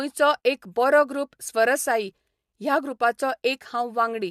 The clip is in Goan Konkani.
गोंयचो एक बरो ग्रुप स्वरसाई ह्या ग्रुपाचो एक हांव वांगडी.